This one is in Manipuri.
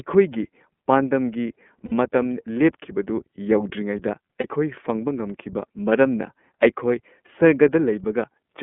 ꯑꯩꯈꯣꯏꯒꯤ ꯄꯥꯟꯗꯝꯒꯤ ꯃꯇꯝ ꯂꯦꯞꯈꯤꯕꯗꯨ ꯌꯧꯗ꯭ꯔꯤꯉꯩꯗ ꯑꯩꯈꯣꯏ ꯐꯪꯕ ꯉꯝꯈꯤꯕ ꯃꯔꯝꯅ ꯑꯩꯈꯣꯏ ꯁ꯭ꯋꯔꯒꯗ ꯂꯩꯕꯒ